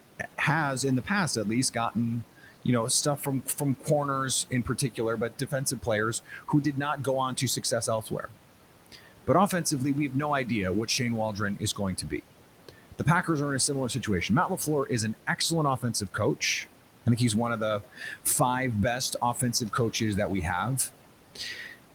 has in the past at least gotten you know stuff from from corners in particular, but defensive players who did not go on to success elsewhere. But offensively, we have no idea what Shane Waldron is going to be. The Packers are in a similar situation. Matt LaFleur is an excellent offensive coach. I think he's one of the five best offensive coaches that we have.